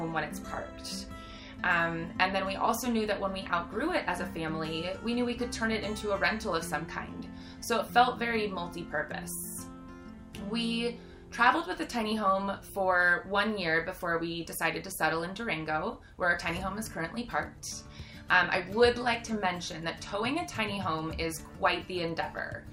when it's parked. Um, and then we also knew that when we outgrew it as a family, we knew we could turn it into a rental of some kind. So it felt very multi-purpose we traveled with a tiny home for one year before we decided to settle in Durango, where our tiny home is currently parked. Um, I would like to mention that towing a tiny home is quite the endeavor.